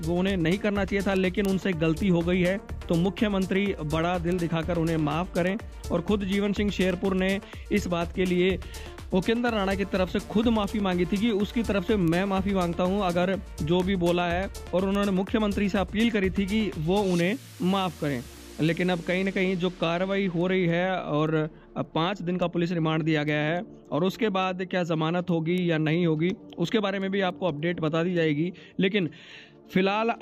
वो उन्हें नहीं करना चाहिए था लेकिन उनसे गलती हो गई है तो मुख्यमंत्री बड़ा दिल दिखाकर उन्हें माफ़ करें और खुद जीवन सिंह शेरपुर ने इस बात के लिए उपेंद्र राणा की तरफ से खुद माफ़ी मांगी थी कि उसकी तरफ से मैं माफ़ी मांगता हूं अगर जो भी बोला है और उन्होंने मुख्यमंत्री से अपील करी थी कि वो उन्हें माफ़ करें लेकिन अब कहीं ना कहीं जो कार्रवाई हो रही है और पाँच दिन का पुलिस रिमांड दिया गया है और उसके बाद क्या ज़मानत होगी या नहीं होगी उसके बारे में भी आपको अपडेट बता दी जाएगी लेकिन फिलहाल